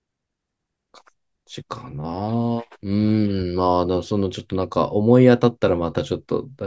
しかな。うん、まあ、もそのちょっとなんか思い当たったらまたちょっと出